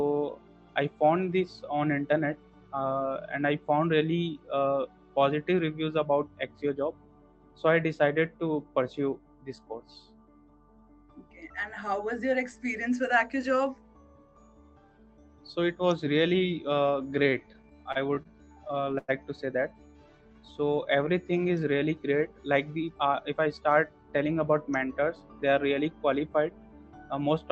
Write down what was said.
i found this on internet uh, and i found really uh, positive reviews about accio job so i decided to pursue this course Okay. And how was your experience with AccioJob? So it was really uh, great. I would uh, like to say that. So everything is really great. Like the uh, if I start telling about mentors, they are really qualified. Uh, most